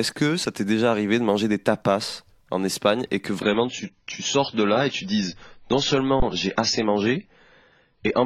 est-ce que ça t'est déjà arrivé de manger des tapas en Espagne et que vraiment tu, sors de là et tu dises, non seulement j'ai assez mangé, et en